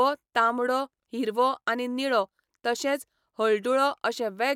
तांबडो, हिरवो आनी निळो तशेंच हळडुळो अशें